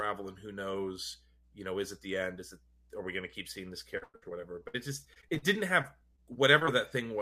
travel and who knows, you know, is it the end? Is it are we going to keep seeing this character, whatever. But it just it didn't have whatever that thing